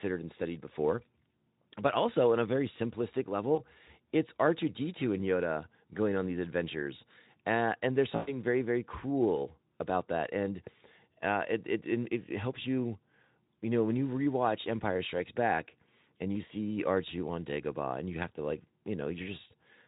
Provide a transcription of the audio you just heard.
considered and studied before, but also on a very simplistic level, it's R two D two and Yoda going on these adventures, uh, and there's something very very cool about that, and uh, it, it it helps you, you know, when you rewatch Empire Strikes Back, and you see R two on Dagobah, and you have to like you know you just